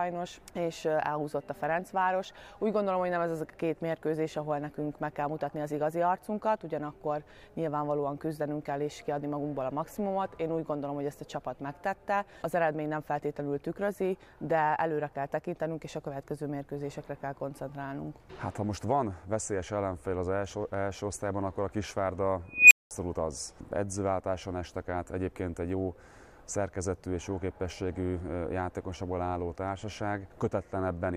sajnos, és elhúzott a Ferencváros. Úgy gondolom, hogy nem ez az a két mérkőzés, ahol nekünk meg kell mutatni az igazi arcunkat, ugyanakkor nyilvánvalóan küzdenünk kell és kiadni magunkból a maximumot. Én úgy gondolom, hogy ezt a csapat megtette. Az eredmény nem feltétlenül tükrözi, de előre kell tekintenünk, és a következő mérkőzésekre kell koncentrálnunk. Hát ha most van veszélyes ellenfél az első, első osztályban, akkor a Kisvárda abszolút az. Edzőváltáson estek át, egyébként egy jó szerkezetű és jó képességű játékosokból álló társaság. Kötetlenebben